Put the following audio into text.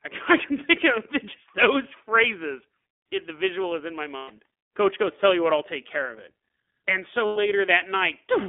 I, can pick out just those phrases it, the visual is in my mind. Coach goes, Tell you what, I'll take care of it. And so later that night,